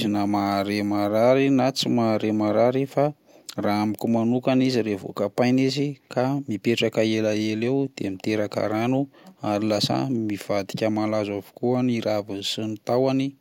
izy na mahare marary na tsy mahare marary fa raha amiko manokana izy revo kapaina izy ka mipetraka ela ela eo de miteraka rano ary lasa mivadika malazo avokoa ny raviny sy ny taohany